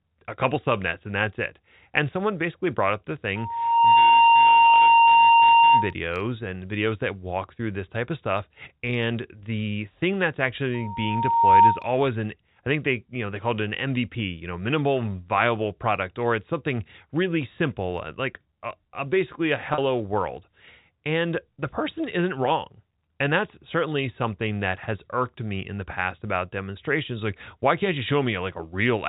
a couple subnets and that's it. And someone basically brought up the thing. They've seen a lot of demonstration videos and videos that walk through this type of stuff. And the thing that's actually being deployed is always an I think they, you know, they called it an MVP, you know, minimal viable product, or it's something really simple, like a, uh, a uh, basically a hello world. And the person isn't wrong. And that's certainly something that has irked me in the past about demonstrations. Like, why can't you show me like a real